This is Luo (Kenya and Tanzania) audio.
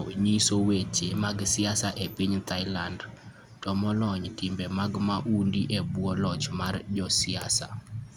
nyiso weche mag siasa e piny Thailand, to moloyo timbe mag mahundu e bwo loch mar josiasa.